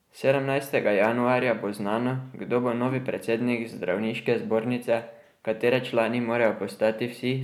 Sedemnajstega januarja bo znano, kdo bo novi predsednik zdravniške zbornice, katere člani morajo postati vsi